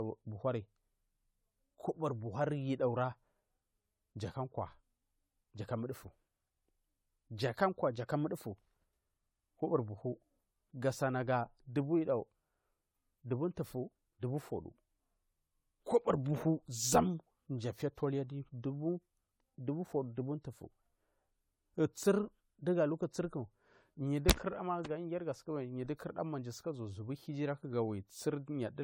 kobari buhuri yudawura jakakwa jaka mudufu jakakwa jakamudugu kobori buhu gasana dubu yudugu duba mtugu dubu fodu kobori buhu zam mji atiya toliya adi dubu fodu dubu mtufu uchur uchur dugu uhiku yudukurda yu mamji suka zuwa gubaga uhigiraku gawi chur gui yu